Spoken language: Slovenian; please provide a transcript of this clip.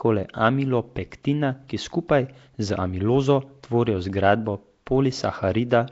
amilopektina, ki skupaj z amilozo tvori zgradbo polisaharida